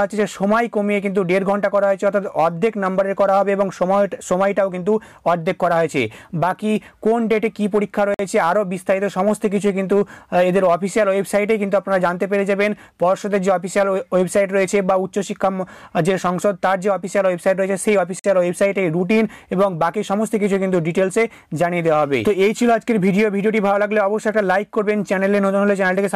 হচ্ছে যে সময় কমিয়ে কিন্তু দেড় ঘন্টা করা হয়েছে অর্থাৎ অর্ধেক নাম্বারের করা হবে এবং সময় সময়টাও কিন্তু অর্ধেক করা হয়েছে বাকি কোন ডেটে কি পরীক্ষা রয়েছে আরও বিস্তারিত সমস্ত কিছু কিন্তু এদের অফিসিয়াল ওয়েবসাইটে কিন্তু আপনারা জানতে পেরে যাবেন পর্ষদের যে অফিসিয়াল ওয়েবসাইট ওয়েবসাইট রয়েছে বা উচ্চশিক্ষা যে সংসদ তার যে অফিসিয়াল ওয়েবসাইট রয়েছে সেই অফিসিয়াল ওয়েবসাইটে রুটিন এবং বাকি সমস্ত কিছু কিন্তু ডিটেলসে জানিয়ে দেওয়া হবে তো এই ছিল আজকের ভিডিও ভিডিওটি ভালো লাগলে অবশ্যই একটা লাইক করবেন চ্যানেলে নতুন হলে চ্যানেলটিকে